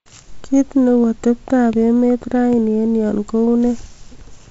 kiit neu atebtab emet raini en yon kounee